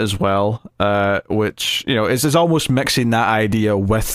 as well, uh, which you know is, is almost mixing that idea with